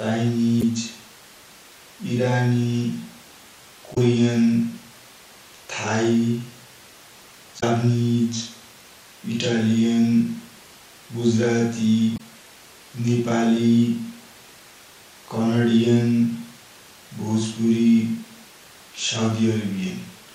चाइनिज, इरानी, Korean, Thai, Japanese, Italian, Gujarati, Nepali, Canadian, Bhojpuri, Saudi Arabian.